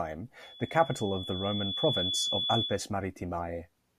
time, the capital of the Roman province of "Alpes Maritimae".